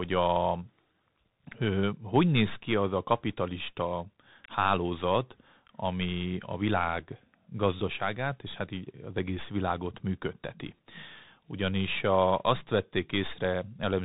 a, hogy néz ki az a kapitalista hálózat, ami a világ gazdaságát, és hát így az egész világot működteti. Ugyanis a, azt vették észre elemzők